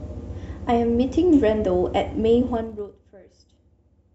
I am meeting Randal at Mei Hwan Road first